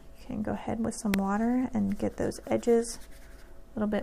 you can go ahead with some water and get those edges a little bit